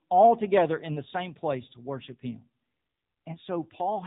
all together in the same place to worship Him. And so Paul